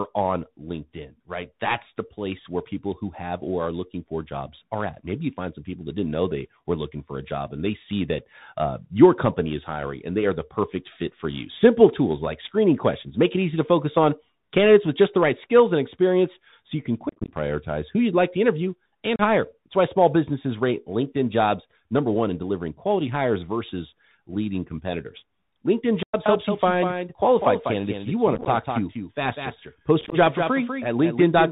are on LinkedIn, right? That's the place where people who have or are looking for jobs are at. Maybe you find some people that didn't know they were looking for a job and they see that uh, your company is hiring and they are the perfect fit for you. Simple tools like screening questions make it easy to focus on candidates with just the right skills and experience so you can quickly prioritize who you'd like to interview and hire. That's why small businesses rate LinkedIn jobs number one in delivering quality hires versus leading competitors. LinkedIn jobs helps you find qualified candidates you want to talk to faster. Post your job for free at LinkedIn.com